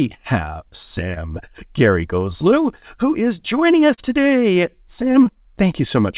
have Sam Gharegozlou who is joining us today. Sam, thank you so much